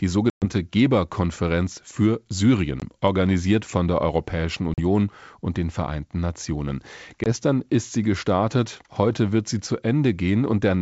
die sogenannte Geberkonferenz für Syrien, organisiert von der Europäischen Union und den Vereinten Nationen. Gestern ist sie gestartet, heute wird sie zu Ende gehen und der